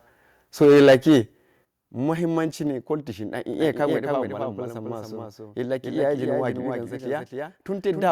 so yek laki muhimmanci ni kolti zhin a l'e kangwe depawe ba̱ mbala̱n pa̱l samma so. Yek laki iyaya gina̱n wo a giɓi ka̱n sa̱ tlinya tun tedda da